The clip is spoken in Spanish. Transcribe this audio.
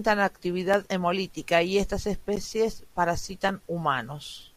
actividad hemolítica y estas especies parasitan humanos.